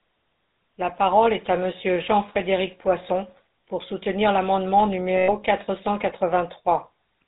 La parole est à Monsieur Jean-Frédéric Poisson, pour soutenir l’amendement numéro quatre cent quatre-vingt-trois.